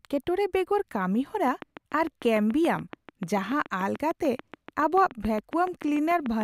ᱮᱴᱠᱮᱼᱴᱚᱬᱮ ᱵᱮᱜᱚᱨ ᱠᱟᱹᱢᱤ ᱦᱚᱨᱟ ᱟᱨ ᱠᱮᱹᱢᱵᱤᱭᱟᱢ ᱡᱟᱦᱟᱸ ᱟᱞᱜᱟᱛᱮ ᱟᱵᱚᱣᱟᱜ ᱵᱷᱮᱠᱩᱢ ᱠᱞᱤᱱᱟᱨ ᱵᱷᱟᱹᱞᱟᱹᱭ